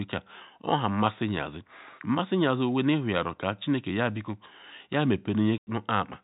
kweka oha nmasi yesi nmasi yeri owee nu whohiaru nu chineke nu yabiko nmepeni nye nukpa